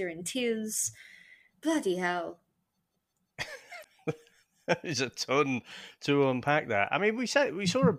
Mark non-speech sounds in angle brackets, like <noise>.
are in tears. Bloody hell! <laughs> there's a ton to unpack there. I mean, we said we saw a